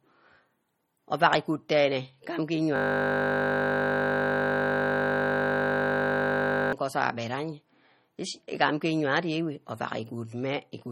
ovack igod dench gam iyoi ge osoil abeh anye, igam nge iyoi arear enwe ovack igod mmeh igod